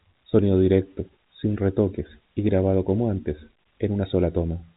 Sonido directo, sin retoques y grabado como antes, en una sola toma.